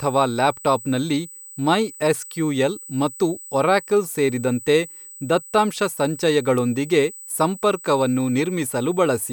ಅಥವಾ ಲ್ಯಾಪ್ಟಾಪ್ನಲ್ಲಿ ಮೈ.ಎಸ್.ಕ್ಯೂ.ಎಲ್. ಮತ್ತು ಒರಾಕಲ್ ಸೇರಿದಂತೆ ದತ್ತಾಂಶಸಂಚಯಗಳೊಂದಿಗೆ ಸಂಪರ್ಕವನ್ನು ನಿರ್ಮಿಸಲು ಬಳಸಿ.